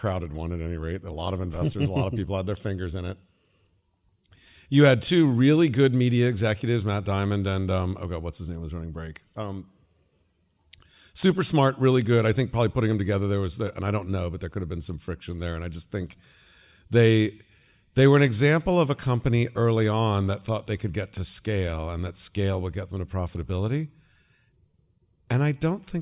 crowded one at any rate, a lot of investors, a lot of people had their fingers in it you had two really good media executives, Matt Diamond and um, oh god, what's his name was running break. Um, super smart, really good. I think probably putting them together there was, and I don't know, but there could have been some friction there. And I just think they they were an example of a company early on that thought they could get to scale and that scale would get them to profitability. And I don't think